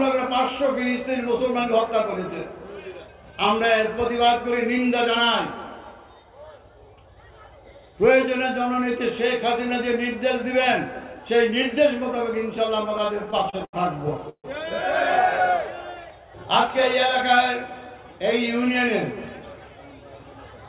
করে পাঁচশো মুসলমানকে হত্যা করেছে আমরা এর প্রতিবাদ করে নিন্দা জানাই জননীতি শেখ হাসিনা যে নির্দেশ দিবেন সেই নির্দেশ মোতাবেক ইনশাল্লাহ আমরা তাদের পাশে থাকব আজকে এই এলাকায় এই ইউনিয়নে